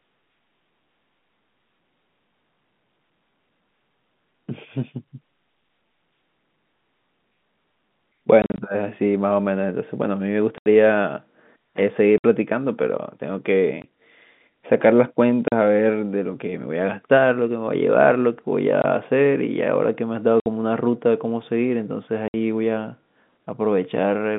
Bueno, entonces así más o menos. Entonces, bueno, a mí me gustaría eh, seguir platicando, pero tengo que... sacar las cuentas a ver de lo que me voy a gastar, lo que me voy a llevar, lo que voy a hacer y ya ahora que me has dado como una ruta de cómo seguir, entonces ahí voy a aprovechar el